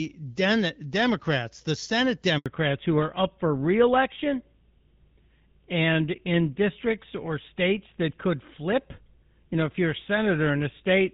Den- Democrats, the Senate Democrats who are up for reelection and in districts or states that could flip, you know, if you're a senator in a state